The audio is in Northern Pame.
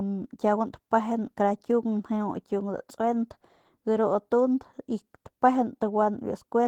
kiaguan tapejen kara kiung njeu kara kiung datsuent de ru tunt y tapejen taguan biu skuel